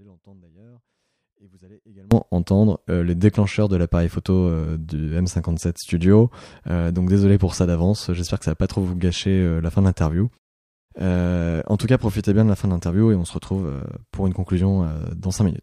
également entendre euh, les déclencheurs de l'appareil photo euh, du M57 Studio. Euh, donc désolé pour ça d'avance, j'espère que ça va pas trop vous gâcher la fin de l'interview. en tout cas, profitez bien de la fin de l'interview et on se retrouve pour une conclusion dans 5 minutes.